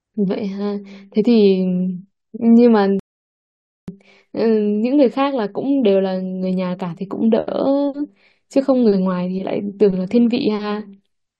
vậy ha thế thì nhưng mà ừ, những người khác là cũng đều là người nhà cả thì cũng đỡ chứ không người ngoài thì lại tưởng là thiên vị ha